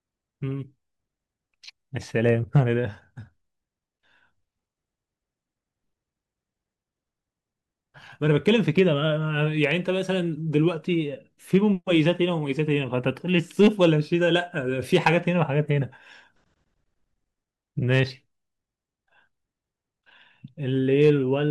مم. السلام ما انا بتكلم في كده ما- ما- يعني انت مثلا دلوقتي في مميزات هنا ومميزات هنا فانت تقول لي الصيف ولا الشتاء لا في حاجات هنا وحاجات هنا ماشي الليل ولا